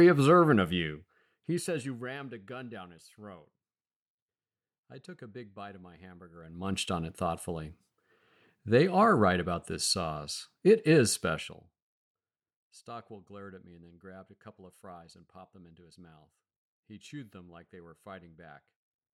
observant of you. He says you rammed a gun down his throat. I took a big bite of my hamburger and munched on it thoughtfully. They are right about this sauce. It is special. Stockwell glared at me and then grabbed a couple of fries and popped them into his mouth. He chewed them like they were fighting back.